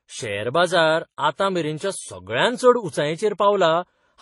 share बाजार आतांमेरेनच्या सगळ्यांत चड उंचायेचेर पावला